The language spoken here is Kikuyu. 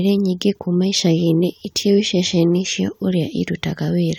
nyingĩ kuuma icagi-inĩ itiũĩ cecheni icio na ũrĩa irutaga wĩra